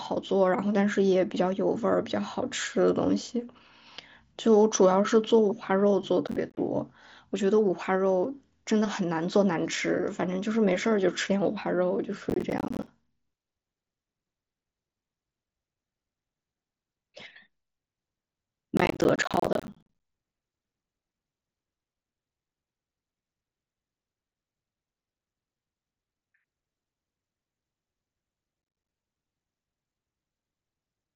好做，然后但是也比较有味儿，比较好吃的东西。就我主要是做五花肉做得特别多，我觉得五花肉真的很难做难吃，反正就是没事儿就吃点五花肉，就属于这样的。买德超的，